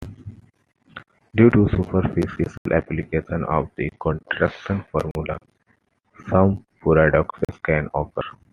Due to superficial application of the contraction formula some paradoxes can occur.